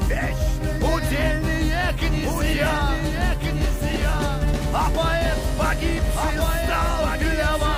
вечные удельные князья. А поэт погибший